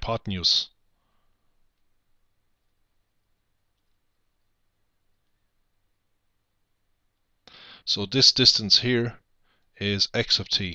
hypotenuse. So this distance here is x of t,